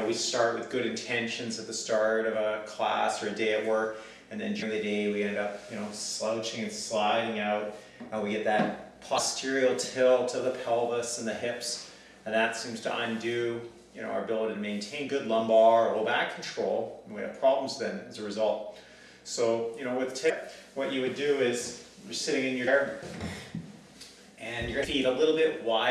know, we start with good intentions at the start of a class or a day at work, and then during the day, we end up, you know, slouching and sliding out. and we get that posterior tilt of the pelvis and the hips, and that seems to undo, you know, our ability to maintain good lumbar or low back control. And we have problems then as a result. So, you know, with tip, what you would do is you're sitting in your chair, and you're feet a little bit